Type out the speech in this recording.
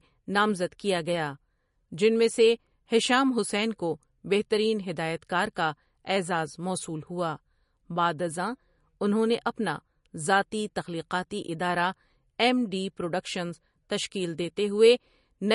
نامزد کیا گیا، جن میں سے حشّام حُسین کو بہترین ہدایت کار کا اعزاز موصول ہُوا بعد ازاں، اُنہوں نے اپنا ذاتی تخلیقاتی ادارہ ایم ڈی پروڈکشنز تشکیل دیتے ہوئے نے